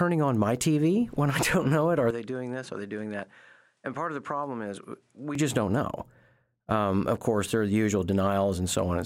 turning on my TV when I don't know it? Are they doing this? Are they doing that? And part of the problem is we just don't know. Um, of course, there are the usual denials and so on and